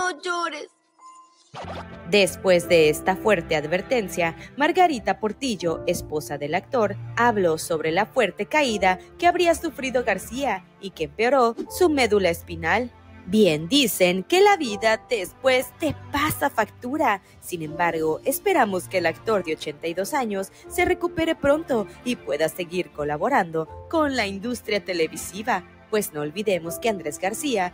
no llores. Después de esta fuerte advertencia, Margarita Portillo, esposa del actor, habló sobre la fuerte caída que habría sufrido García y que empeoró su médula espinal. Bien dicen que la vida después te pasa factura. Sin embargo, esperamos que el actor de 82 años se recupere pronto y pueda seguir colaborando con la industria televisiva pues no olvidemos que Andrés García